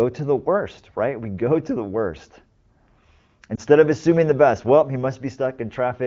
to the worst, right? We go to the worst. Instead of assuming the best, well, he must be stuck in traffic.